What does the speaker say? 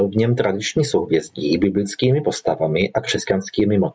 v něm tradiční souhvězdí biblickými postavami a křesťanskými